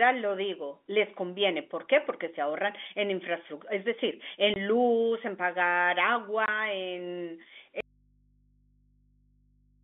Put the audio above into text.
lo digo, les conviene. ¿Por qué? Porque se ahorran en infraestructura, es decir, en luz, en pagar agua, en, como